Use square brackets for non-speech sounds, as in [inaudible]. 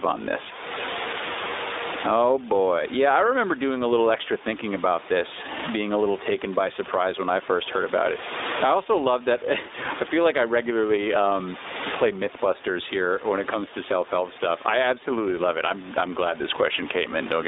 on this. Oh boy. Yeah, I remember doing a little extra thinking about this, being a little taken by surprise when I first heard about it. I also love that [laughs] I feel like I regularly um, play mythbusters here when it comes to self-help stuff i absolutely love it i'm i'm glad this question came in don't